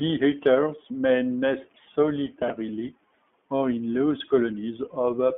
bee-eaters may nest solitarily or in loose colonies of up